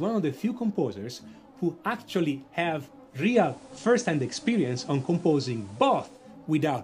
one of the few composers who actually have real first hand experience on composing both without